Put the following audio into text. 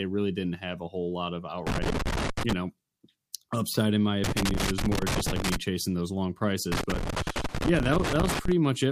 they really didn't have a whole lot of outright, you know, upside in my opinion. It was more just like me chasing those long prices, but yeah, that that was pretty much it